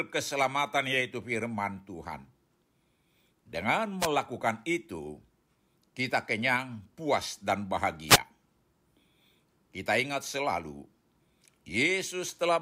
keselamatan yaitu firman Tuhan. Dengan melakukan itu, kita kenyang, puas, dan bahagia. Kita ingat selalu, Yesus telah